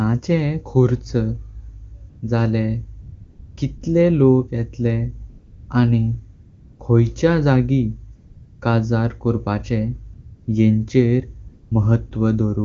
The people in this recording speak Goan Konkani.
जेवणाचे खर्च झालेम, कितले लोक येतले। आनी कॉयच्या जागी कजार कार्पाचे येंचर महत्व